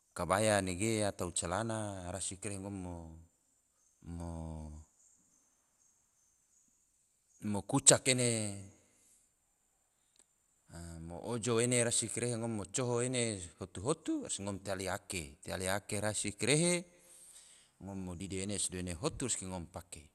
kabaya nege, atau calana rasi karehe ngom mo kucak ene, mo ojo ene rasi karehe ngom mo coho ene hotu-hotu, rasi ngom tiali ake, tiali ake rasi karehe ngom o dide ene sodo ene hotu, rasi ngom pake